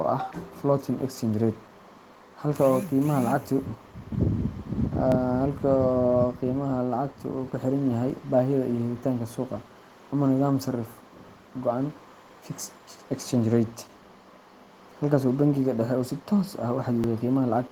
ah floating exchange rate halkaas oo qiimaha lacagtu uu ku xiran yahay baahida iyo helitaanka suuqa, ama nidaam sarrif go'an fixed exchange rate halkaas oo Bangiga Dhexe uu si toos ah u xadido qiimaha lacagta